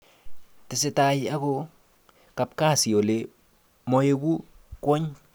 Tesetai ago kapkazi Ole moeku kwony